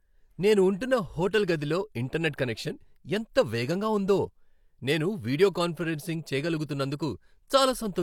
నేను ఉంటున్న హోటల్ గదిలో ఇంటర్నెట్ కనెక్షన్ ఎంత వేగంగా ఉందో నేను వీడియో కాన్ఫరెన్సింగ్ చేయగలుగుతున్నందుకు చాలా